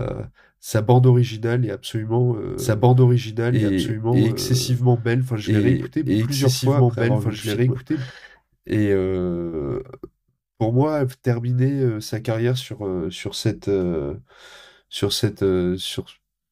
sa bande originale est absolument euh, excessivement belle. Enfin, je l'ai réécouté plusieurs fois après avoir vu le film. Et pour moi, terminer sa carrière sur, sur cette. sur cette, sur,